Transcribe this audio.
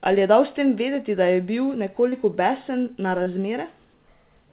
Ali je dal s tem vedeti, da je bil nekoliko besen na razmere?